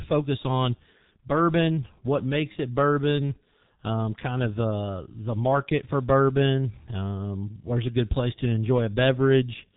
to focus on bourbon, what makes it bourbon, um, kind of uh, the market for bourbon, um, where's a good place to enjoy a beverage,